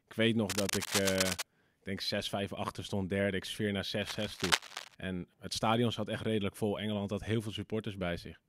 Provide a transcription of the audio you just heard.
ik weet nog dat ik, uh, ik denk 6-5 achter stond, derde. Ik sfeer naar 6-6 toe. En het stadion zat echt redelijk vol. Engeland had heel veel supporters bij zich.